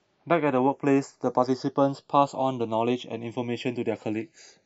back at the workplace the participants pass on the knowledge and information to their colleagues